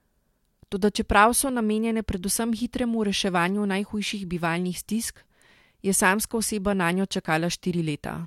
Toda čeprav so namenjene predvsem hitremu reševanju najhujših bivalnih stisk, je samska oseba nanjo čakala štiri leta.